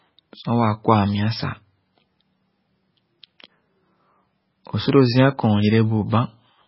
sor waa kwa mya sah, õ-su lo zia kɔɔn yere bu bãn.